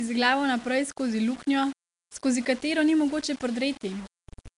z glavo naprej skozi luknjo, skozi katero ni mogoče prodreti?